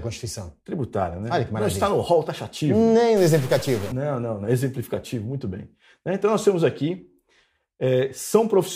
Constituição. Tributária, né? Olha que maravilha. Não está no rol taxativo. Tá Nem no exemplicativo. Não, não, não. Exemplificativo, muito bem. Né? Então nós temos aqui, é, são